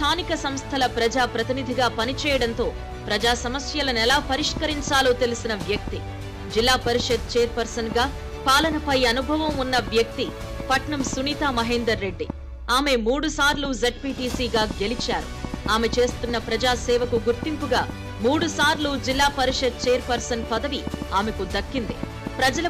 స్థానిక సంస్థల ప్రజా ప్రతినిధిగా పనిచేయడంతో ప్రజా సమస్యలను ఎలా పరిష్కరించాలో తెలిసిన వ్యక్తి జిల్లా పరిషత్ చైర్పర్సన్ గా పాలనపై అనుభవం ఉన్న వ్యక్తి పట్నం సునీత మహేందర్ రెడ్డి ఆమె మూడుసార్లు జెడ్పీటీసీగా గెలిచారు ఆమె చేస్తున్న ప్రజాసేవకు గుర్తింపుగా మూడుసార్లు జిల్లా పరిషత్ చైర్పర్సన్ పదవి ఆమెకు దక్కింది ప్రజలకు